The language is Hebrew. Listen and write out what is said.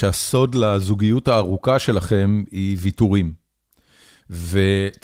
שהסוד לזוגיות הארוכה שלכם היא ויתורים. ואתה